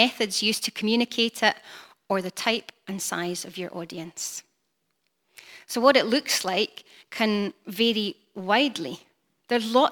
methods used to communicate it or the type and size of your audience. So, what it looks like can vary widely. There are lots